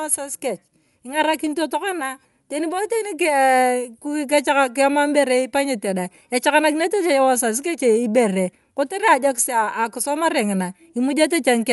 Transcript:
wazaz kech. ing'arakinto tokona teni bo tokona ee kechakaki kemam ibere ipanyete dar. echakanakinete cha wazazi kech ibere katere. Ajokis akisomare ng'ina imujete cha ng'ikech